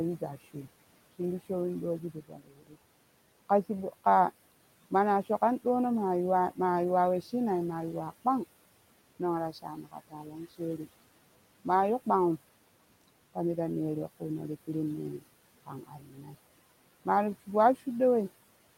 ju jwashui shindi showin ɗoji ti po riwirit ka chibo, kaa mana sho kara ɗono maa: maa yuwa we shiinai maa yuwa kpang nong ra shani ka twalan sherii maa yu kpangin koni ra merui ƙono ti piirenne ƙan an minai ma fuwa shuɗɗo wei